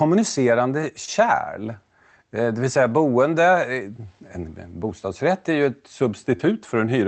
kommunicerande kärl. Det vill säga boende, en bostadsrätt är ju ett substitut för en